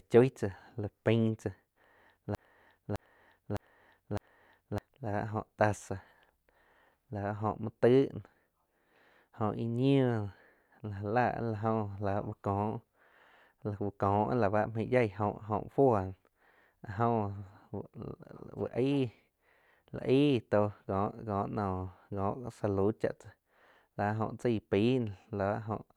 choig tzá, lá pein tzáh láh jóh tasa lá jóh muoh taig jóh íh ñiuh lá já láh áh la jóh la úh cóh la bá yaig óh, óh fuo nóh áh jóh aíh tó kó nóh kóh salud chá tzá lá jóh chai peig láh báh jóh